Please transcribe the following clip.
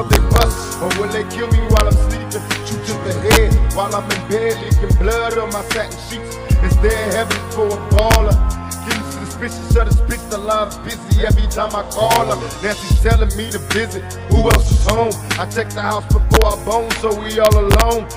they bust? Or will they kill me while I'm sleeping? Shoot to the head while I'm in bed, leaking blood on my satin sheets. Is there heaven for a ball? suspicious of this bitch, the line's busy every time I call her. Nancy's telling me to visit, who else is home? I check the house before I bone, so we all alone.